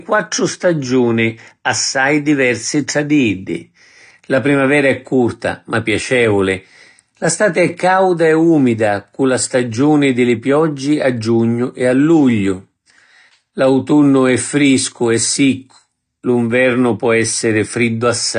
quattru stagiuni assai diversi tra di iddi. La primavera è curta ma piacevuli. La stati è cauda e umida cu la stagiuni di li pioggi a giugnu e a lugliu. L’autunnu è friscu e siccu. Lu nvernu po’ essiri friddu